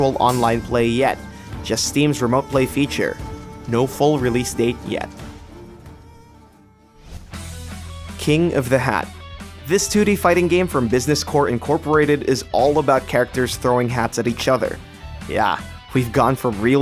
online play yet, just Steam's remote play feature. No full release date yet. King of the Hat This 2D fighting game from Business Corp Incorporated is all about characters throwing hats at each other. Yeah, we've gone from